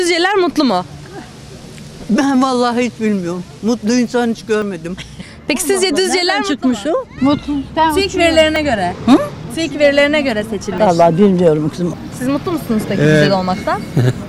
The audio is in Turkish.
Düzceler mutlu mu? Ben vallahi hiç bilmiyorum. Mutlu insan hiç görmedim. Peki sizce Düzceler çıkmış o? Mutluluktan TÜİK verilerine göre. Hı? TÜİK verilerine göre seçilmiş. Vallahi bilmiyorum kızım. Siz mutlu musunuz peki Ee, Düzce'de olmaktan?